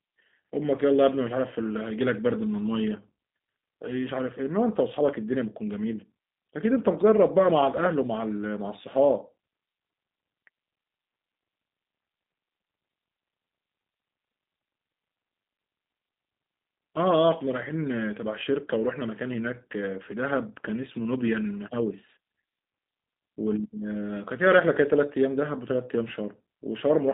امك يلا يا ابني مش عارف ال- هيجيلك برد من الميه إيه مش عارف ايه انما انت واصحابك الدنيا بتكون جميله اكيد انت مجرب بقى مع الاهل ومع ال- مع الصحاب اه اه كنا رايحين آه، تبع الشركة ورحنا مكان هناك آه، في دهب كان اسمه نوبيان هاوس وال... آه، كانت هي رحلة كانت تلات أيام دهب وتلات أيام شرم وشرم